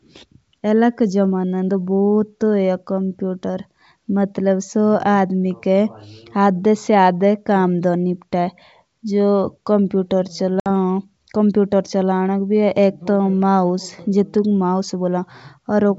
इला के जमाने कंप्यूटर का बहुत महत्व है। तो इला के जमाने मुंज आदमी का आधे से ज्यादा काम कोरोन। या कंप्यूटर इला के जमाने मुंज बहुत